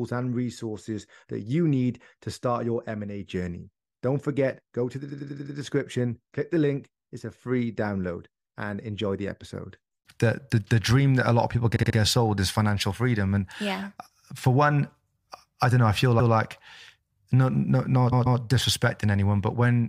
and resources that you need to start your M&A journey. Don't forget, go to the description, click the link. It's a free download and enjoy the episode. The, the, the dream that a lot of people get sold is financial freedom. And yeah. for one, I don't know, I feel like not, not, not disrespecting anyone, but when